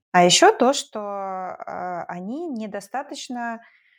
а еще то, что они недостаточно